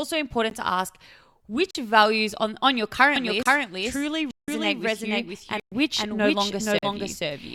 also important to ask which values on, on your current list truly resonate with you and which no longer serve you.